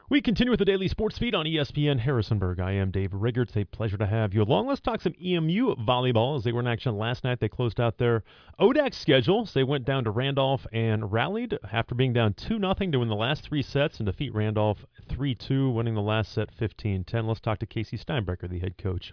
We continue with the daily sports feed on ESPN Harrisonburg. I am Dave Riggert. It's a pleasure to have you along. Let's talk some EMU volleyball as they were in action last night. They closed out their ODAC schedule. So they went down to Randolph and rallied after being down 2 0 to win the last three sets and defeat Randolph 3 2, winning the last set 15 10. Let's talk to Casey Steinbrecher, the head coach